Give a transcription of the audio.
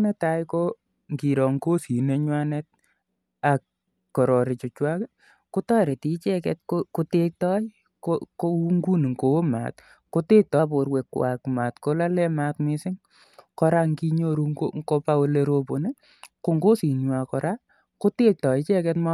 netai ngiroo ngzit ak kororik chejwak Ii kotektai ichek yeoo maat ana ko yee kaitit